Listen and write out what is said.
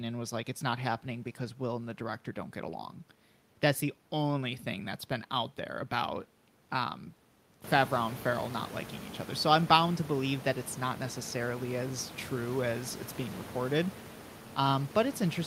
and was like, "It's not happening because Will and the director don't get along." That's the only thing that's been out there about um, Favreau and Ferrell not liking each other. So I'm bound to believe that it's not necessarily as true as it's being reported. Um, but it's